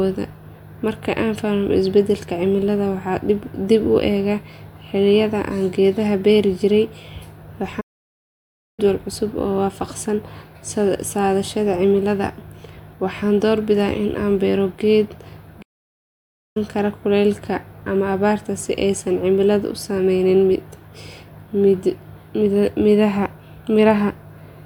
Marka aan fahmo isbeddelka cimilada waxaan dib u eegaa xilliyada aan geedaha beeri jiray waxaana jadwal cusub oo waafaqsan saadaasha cimilada. Waxaan door bidaa inaan beero kara kuleylka ama abaarta si aysan cimiladu u saameynin midhaha.